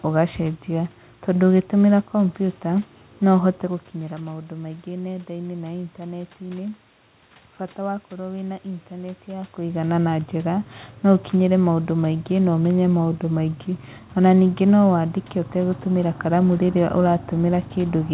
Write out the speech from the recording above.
ũgacenjia. Tondũ ũgĩtũmĩra kompiuta no ũhote gũkinyĩra maũndũ maingĩ nenda-inĩ na intaneti-inĩ bata wakorwo wĩna intaneti ya kũigana na njega, no ũkinyĩre maũndũ maingĩ no ũmenye maũndũ maingĩ. Ona ningĩ no wandĩke ũtegũtũmĩra karamu rĩrĩa ũratũmĩra kĩndũ